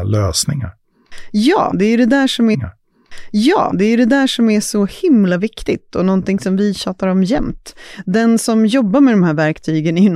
lösningar. Ja, det är det där som är så himla viktigt och någonting som vi tjatar om jämt. Den som jobbar med de här verktygen är